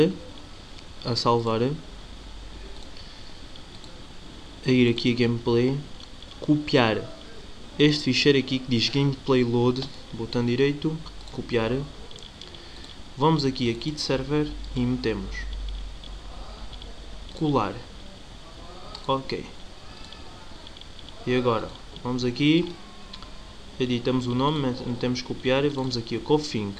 a salvar a ir aqui a gameplay, copiar este ficheiro aqui que diz gameplay load, botão direito, copiar. Vamos aqui a kit server e metemos colar. Ok. E agora, vamos aqui, editamos o nome, metemos copiar e vamos aqui a config.